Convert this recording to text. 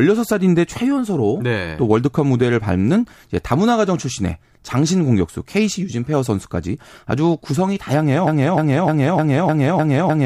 16살인데 최연소로 네. 또 월드컵 무대를 밟는 다문화 가정 출신의 장신 공격수 KC 유진 페어 선수까지 아주 구성이 다양해요.